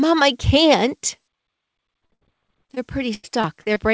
Mom, I can't, they're pretty stuck. Their brain